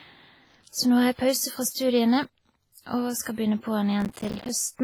Så nå har jeg pause fra studiene, og skal begynne på den igjen til høsten.